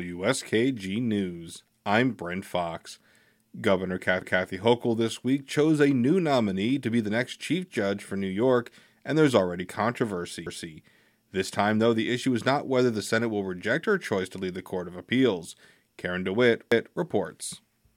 WSKG News. I'm Brent Fox. Governor Kathy Hochul this week chose a new nominee to be the next chief judge for New York, and there's already controversy. This time, though, the issue is not whether the Senate will reject her choice to lead the Court of Appeals. Karen DeWitt reports.